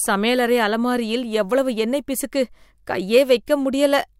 சமையலறை அலமாரியில் எவ்வளவு எண்ணெய் பிசுக்கு கையே வைக்க முடியல